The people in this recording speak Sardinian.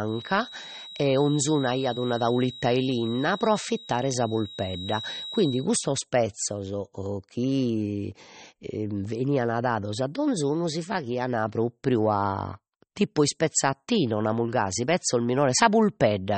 banca e 'onzuna aiat una taulitta 'e linna pro affitare sa pulpedda, quindi cussos pezzos o chi 'enian dados a donzunu, si faghian propriu a tipu ispezzatino, namus gasi, pezzos minores, sa pulpedda